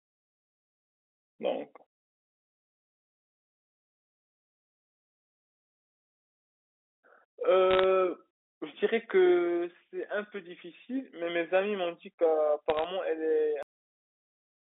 Donc, Euh, je dirais que c'est un peu difficile, mais mes amis m'ont dit qu'apparemment elle est